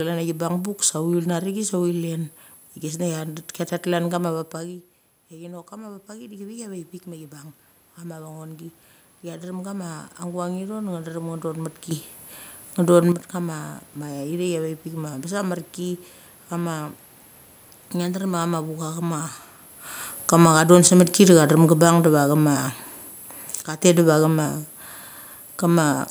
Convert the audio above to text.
chalan cha chi bang buk sa uthi nari chi sa uthi len. Kisngia cha tet klan kama vakpakehi de chinok. Kama vakpak chi de chi vichi a vekpik ma chi bang. Ama vanungi cha drem gama guang ithong de ng drem ng don met ki. Nga don met kama ma ithaik a vaek pik a bes a marki. Kama ngia drem tha chama vucha cha dun semet ki de cha drem kebang de va chama ka tet deva chama